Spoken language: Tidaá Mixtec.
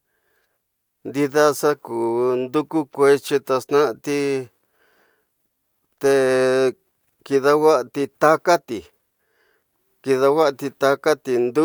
ndida xa ku wuku kutyi, tastnati te kida wati takati kida wati takati